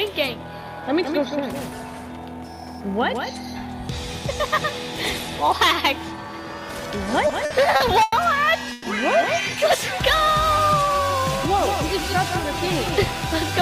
thinking? Let me no sense. What? What? Wall hacks! What? Wall hacks? What? Let's go,